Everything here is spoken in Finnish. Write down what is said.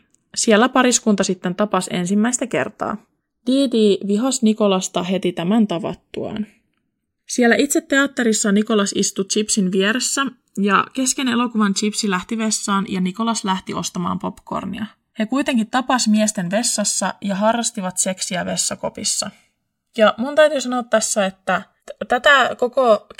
Siellä pariskunta sitten tapas ensimmäistä kertaa. Didi vihas Nikolasta heti tämän tavattuaan. Siellä itse teatterissa Nikolas istui Chipsin vieressä ja kesken elokuvan Chipsi lähti vessaan ja Nikolas lähti ostamaan popcornia. He kuitenkin tapas miesten vessassa ja harrastivat seksiä vessakopissa. Ja mun täytyy sanoa tässä, että – tätä koko